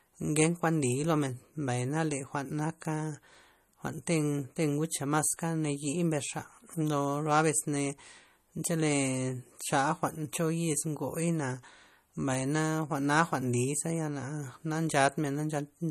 ngen kuan nlii' lomen mbay na le jwa'n naka jwa'n te te' nguch mas ka nayi' mbesxa, nzo ro'a bes nayii' chele xa jwa'n cho yis ngoy na mbayna jwa'na jwa'n nlii'za yana nchad mena na